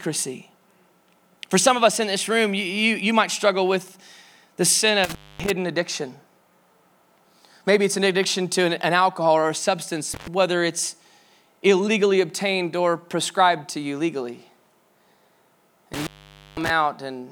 secrecy. For some of us in this room, you, you, you might struggle with the sin of, hidden addiction. Maybe it's an addiction to an, an alcohol or a substance, whether it's illegally obtained or prescribed to you legally. And out and